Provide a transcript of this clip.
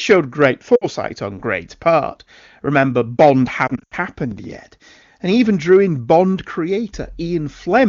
showed great foresight on Grade's part. Remember, Bond hadn't happened yet, and he even drew in Bond creator Ian Fleming